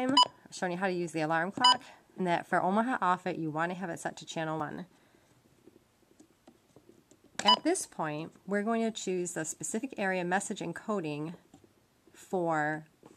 I've shown you how to use the alarm clock and that for Omaha Offutt, you want to have it set to channel 1. At this point, we're going to choose the specific area message encoding for